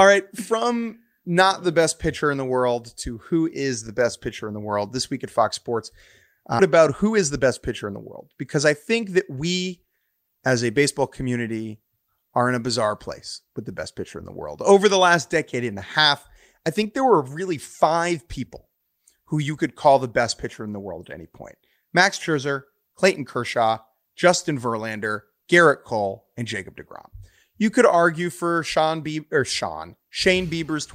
All right. From not the best pitcher in the world to who is the best pitcher in the world this week at Fox Sports, uh, about who is the best pitcher in the world because I think that we, as a baseball community, are in a bizarre place with the best pitcher in the world. Over the last decade and a half, I think there were really five people who you could call the best pitcher in the world at any point Max Scherzer, Clayton Kershaw, Justin Verlander, Gerrit Cole, and Jacob DeGrom. You could argue for Sean Bieber or Sean Shane Bieber's